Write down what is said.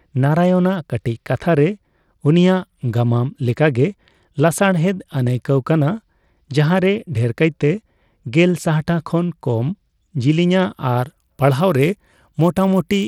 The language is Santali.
ᱱᱟᱨᱟᱭᱚᱱᱟᱜ ᱠᱟᱹᱴᱤᱡ ᱠᱟᱛᱷᱟ ᱨᱮ ᱩᱱᱤᱭᱟᱜ ᱜᱟᱢᱟᱢ ᱞᱮᱠᱟᱜᱮ ᱞᱟᱥᱟᱲᱦᱮᱫ ᱟᱹᱱᱟᱭᱠᱟᱹᱣ ᱠᱟᱱᱟ, ᱡᱟᱸᱦᱟᱨᱮ ᱰᱷᱮᱨᱠᱟᱭᱛᱮ ᱜᱮᱞ ᱥᱟᱦᱴᱟ ᱠᱷᱚᱱ ᱠᱚᱢ ᱡᱤᱞᱤᱧᱟ ᱟᱨ ᱯᱟᱲᱦᱟᱣ ᱨᱮ ᱢᱚᱴᱟᱢᱚᱴᱤ